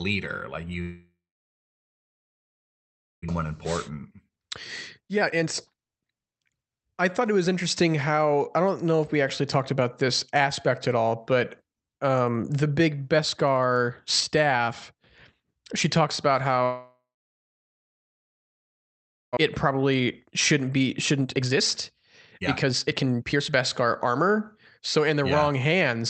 leader, like you someone important. Yeah, and I thought it was interesting how I don't know if we actually talked about this aspect at all, but um, the big Beskar staff, she talks about how it probably shouldn't be shouldn't exist yeah. because it can pierce Beskar armor. So in the yeah. wrong hands,